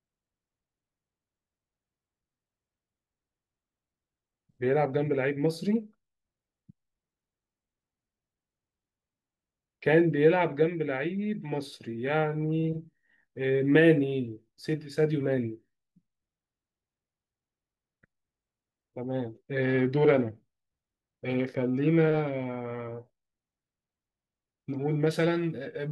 بيلعب جنب لعيب مصري كان بيلعب جنب لعيب مصري يعني آه، ماني سيد- ساديو ماني تمام آه، دور انا آه، خلينا آه، نقول مثلا آه، آه،